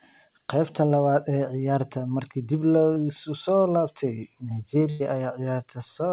Qeybtii labaad ee ciyaarta markii dib la isugu soo laabtay Nigeria ayaa ciyaarta soo